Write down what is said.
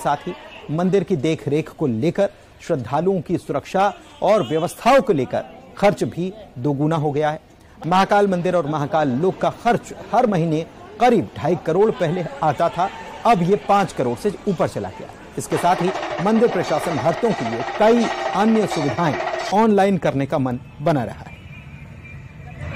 साथ ही मंदिर की देखरेख को लेकर श्रद्धालुओं की सुरक्षा और व्यवस्थाओं को लेकर खर्च भी दोगुना हो गया है महाकाल मंदिर और महाकाल लोक का खर्च हर महीने करीब ढाई करोड़ पहले आता था अब ये पाँच करोड़ से ऊपर चला गया इसके साथ ही मंदिर प्रशासन भक्तों के लिए कई अन्य सुविधाएं ऑनलाइन करने का मन बना रहा है